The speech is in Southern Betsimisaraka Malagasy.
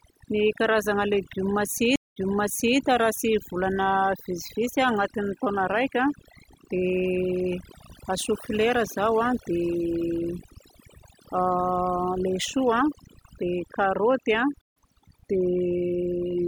Ny karazagna legioma tsy hita raha tsy volana vitsivitsy agnatin'ny taona raika dia sofilera izao a, dia a laisoa a, dia karaoty a, dia